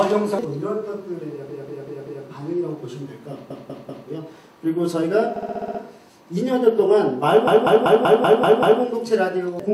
영상 뭐 이런 것들에 대한 반응이라고 보시면 될 것 같고요. 그리고 저희가 2년여 동안 말 공동체 라디오